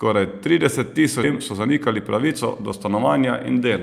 Skoraj trideset tisoč ljudem so zanikali pravico do stanovanja in dela.